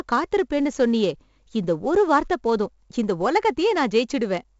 காத்துருப்பேன்னு சொன்னியே... இந்த ஒரு வார்த்த போதும், இந்த ஒலகத்தையே நான் ஜெயிச்சுடுவேன்.